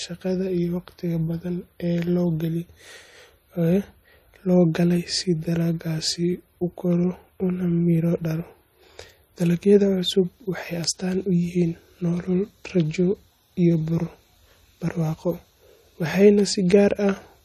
shaqada iyo waqtiga badan ee loo galay si dalaggaasi u koro una miro-dhalo. Dalagyada cusub waxay astaan u yihiin nolol, rajo iyo barwaaqo, waxayna si gaar ah